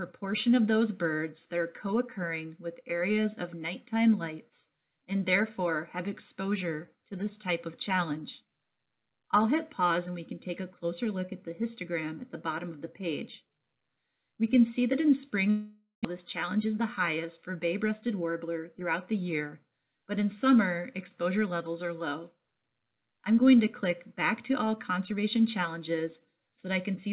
proportion of those birds that are co-occurring with areas of nighttime lights and therefore have exposure to this type of challenge. I'll hit pause and we can take a closer look at the histogram at the bottom of the page. We can see that in spring this challenge is the highest for bay-breasted warbler throughout the year, but in summer exposure levels are low. I'm going to click back to all conservation challenges so that I can see